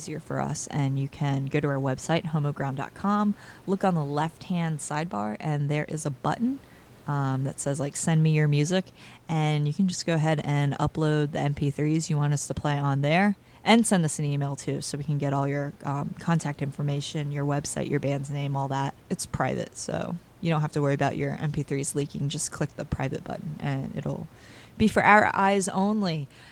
easier for us and you can go to our website, homoground.com, look on the left hand sidebar, and there is a button um, that says like send me your music and you can just go ahead and upload the mp3s you want us to play on there and send us an email too so we can get all your um, contact information your website your band's name all that it's private so you don't have to worry about your MP3s leaking. Just click the private button and it'll be for our eyes only.